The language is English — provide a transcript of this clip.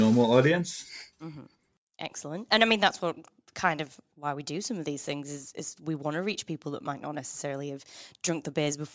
normal audience mm-hmm. excellent and I mean that's what kind of why we do some of these things is, is we want to reach people that might not necessarily have drunk the beers